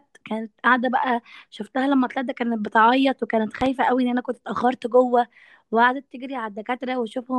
كانت قاعدة بقى شفتها لما طلعت كانت بتعيط وكانت خايفة قوي ان انا كنت اتأخرت جوه وقعدت تجري على الدكاترة واشوفهم